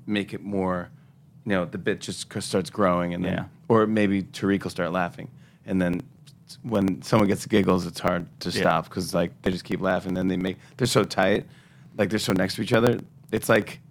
make it more. You know, the bit just starts growing, and then yeah or maybe Tariq will start laughing, and then when someone gets giggles, it's hard to yeah. stop because like they just keep laughing. Then they make they're so tight, like they're so next to each other. It's like